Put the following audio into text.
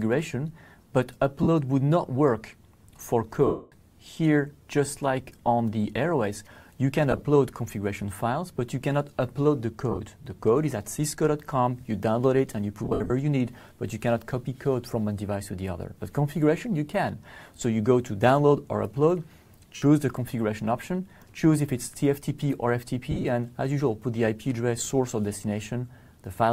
configuration, but Upload would not work for code. Here, just like on the AireOS you can upload configuration files, but you cannot upload the code. The code is at cisco.com, you download it and you put whatever you need, but you cannot copy code from one device to the other. But configuration, you can. So you go to download or upload, choose the configuration option, choose if it's TFTP or FTP, and as usual, put the IP address, source or destination, the file